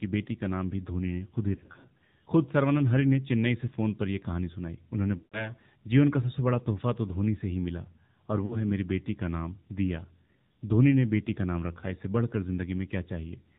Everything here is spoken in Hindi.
बेटी का नाम भी धोनी ने खुद ही रखा खुद सर्वानंद हरि ने चेन्नई से फ़ोन पर यह कहानी सुनाई उन्होंने जीवन का सबसे बड़ा तोहफा तो धोनी से ही मिला और वो है मेरी बेटी का नाम दिया धोनी ने बेटी का नाम रखा इससे बढ़कर ज़िंदगी में क्या चाहिए